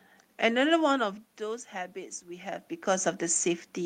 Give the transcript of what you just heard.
another one of those habits we have because of the safety